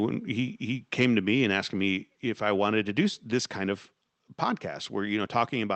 when he he came to me and asked me if I wanted to do this kind of podcast where you know talking about